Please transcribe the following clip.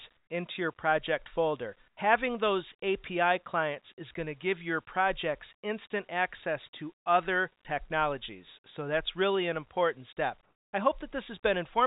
into your project folder. Having those API clients is going to give your projects instant access to other technologies. So that's really an important step. I hope that this has been informative